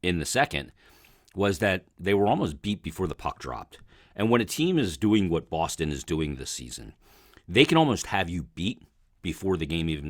in the second was that they were almost beat before the puck dropped. And when a team is doing what Boston is doing this season, they can almost have you beat before the game even